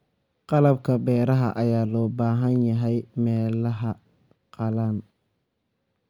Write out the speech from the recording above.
Qalabka beeraha ayaa loo baahan yahay meelaha qallalan.